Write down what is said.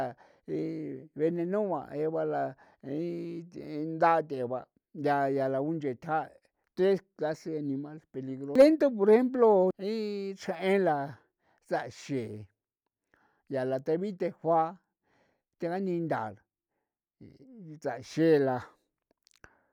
la venenu'a e ba la je'e th'e nda theba nda theao ba nthaa yaa la unchee tja tes kase animal peligroso porr ejemplo its'en la tsa'xe yaa la the bithejua thani nthaa uchaxe la